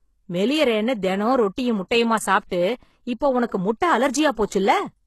மெலியறேன்னு தெனம் ரொட்டியும் முட்டையுமா சாப்ட்டு, இப்போ உனக்கு முட்ட அலர்ஜியா போச்சுல்ல..